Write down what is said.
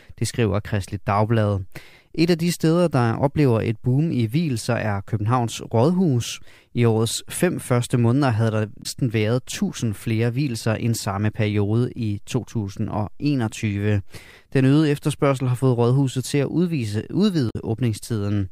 Det skriver Kristeligt Dagblad. Et af de steder, der oplever et boom i hvilser, er Københavns Rådhus. I årets fem første måneder havde der næsten været 1000 flere hvilser end samme periode i 2021. Den øgede efterspørgsel har fået Rådhuset til at udvise, udvide åbningstiden.